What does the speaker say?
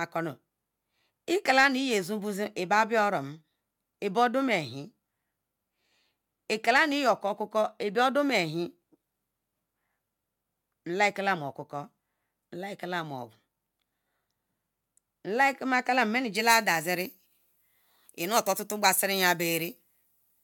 ikala nu iya zon bozou iza bia orom okala iyokoko ibodom mahem nu like lam okoko nliki la ogun nlikita manu ji da ziri i nu tu otu tu kprsiri han beral